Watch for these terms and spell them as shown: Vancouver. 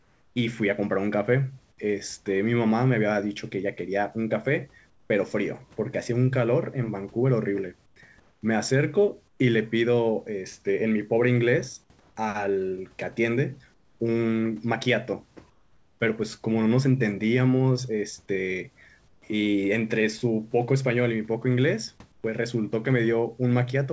y fui a comprar un café. Este, mi mamá me había dicho que ella quería un café, pero frío, porque hacía un calor en Vancouver horrible. Me acerco y le pido, este, en mi pobre inglés, al que atiende un maquiato. Pero pues como no nos entendíamos, este, y entre su poco español y mi poco inglés, pues resultó que me dio un maquiato,